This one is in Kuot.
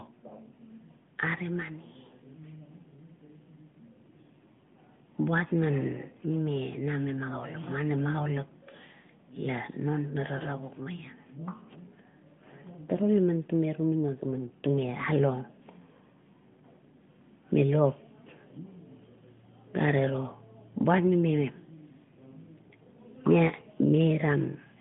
oaremani. Buat mimena me magaulap la nonara tavuk maiang. Tara laman tunama, ga tume along me lop gare ro, buat mime,